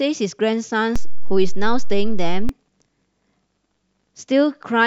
says his grandsons who is now staying them still cries